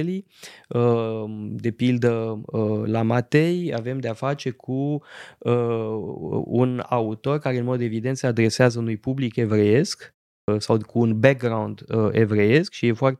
de pildă la Matei avem de-a face cu uh, un autor care în mod evident se adresează unui public evreiesc uh, sau cu un background uh, evreiesc și e foarte